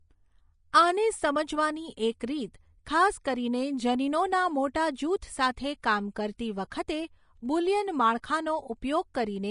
આને સમજવાની એક રીત, ખાસ કરીને જનીનોના મોટા જૂથ સાથે કામ કરતી વખતે, બુલિયન માળખાનો ઉપયોગ કરીને